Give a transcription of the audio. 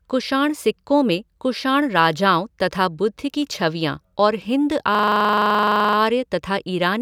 कुषाण सिक्कों में कुषाण राजाओं तथा बुद्ध की छवियां और हिन्द आर्य तथा ईरानी